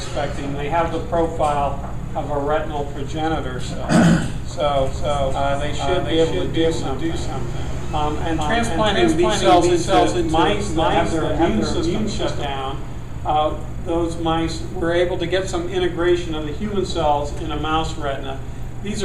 expecting. They have the profile of a retinal progenitor cell. So uh, they should be able to do something. Um, and transplanting these cells into mice that have their immune system shut down, uh, those mice were able to get some integration of the human cells in a mouse retina. These